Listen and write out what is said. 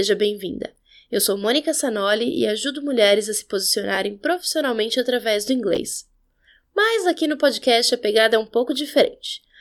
bem-vinda. Eu sou Mônica Sanoli e ajudo mulheres a se posicionarem profissionalmente através do inglês. Mas aqui no podcast a pegada é um pouco diferente.